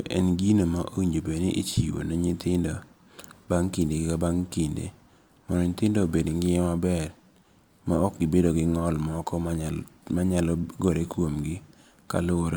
en gino ma owinjo bed ni ichiwone nyithindo bang' kinde ka bang' kinde mondo nyithindo obed gi ngima maber ma ok gibedo gi ngo'l moko ma nyalo gore kuomgi kaluore